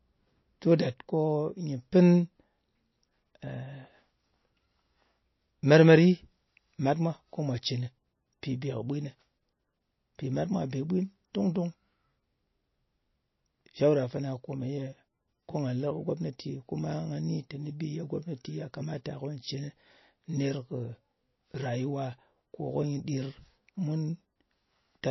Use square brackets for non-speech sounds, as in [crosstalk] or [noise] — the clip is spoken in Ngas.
So that ko nyɨ pɨn [hesitation] marmari mat mwa ko mwa cɨnɨ mpì bè kɨ ɓwinɨ. Mpì mat mwa bē ɓwin dung-dung. Shawra fana kòmèye ko nga lɨ kɨ gomnati, kuma nga ni teni bi ye gomnati ya kamata ko nyɨ cɨn ner kɨ ràyuwa kò ko nyɨ ɗir mun